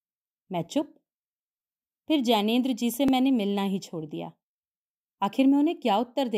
मैं चुप फिर जैनेन्द्र जी से मैंने मिलना ही छोड़ दिया आखिर मैं उन्हें क्या उत्तर